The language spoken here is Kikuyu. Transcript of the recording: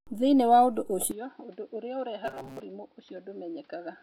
Thĩinĩ wa andũ acio, ũndũ ũrĩa ũrehaga mũrimũ ũcio ndũmenyekaga.